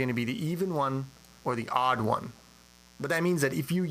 going to be the even one or the odd one. But that means that if you